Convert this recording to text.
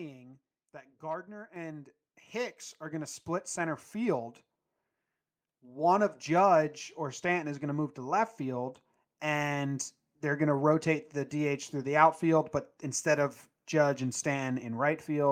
that Gardner and Hicks are going to split center field. One of Judge or Stanton is going to move to left field and they're going to rotate the DH through the outfield, but instead of Judge and Stan in right field.